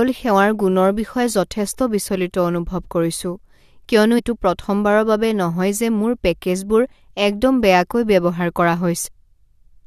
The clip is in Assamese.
সেৱাৰ গুণৰ বিষয়ে যথেষ্ট বিচলিত অনুভৱ কৰিছো, কিয়নো এইটো প্ৰথমবাৰৰ বাবে নহয় যে মোৰ পেকেজবোৰ একদম বেয়াকৈ ব্যৱহাৰ কৰা হৈছে।